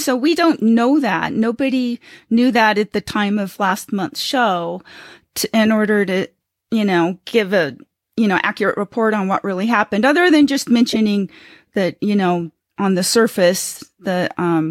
so we don't know that. Nobody knew that at the time of last month's show to, in order to, you know, give a, you know, accurate report on what really happened, other than just mentioning that, you know, on the surface, the, um,